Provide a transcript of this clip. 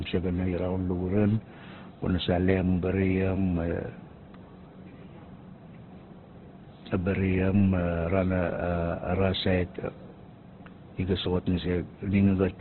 masei gana raaun la uran kuna saaleng mbari ang ma- a a bari ang ma- a- raan a raas saait ni ga soxot masei ni nga gat